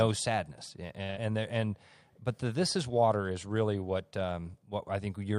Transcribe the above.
know sadness. And, and, there, and but the this is water is really what um, what I think you're